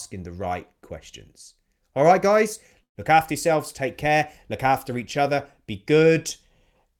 the right questions. All right, guys? Look after yourselves, take care, look after each other, be good,